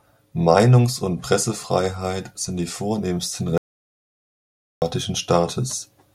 Meinungs- und Pressefreiheit sind die vornehmsten demokratischen Staates.